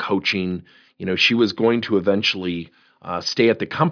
coaching, you know, she was going to eventually uh, stay at the company,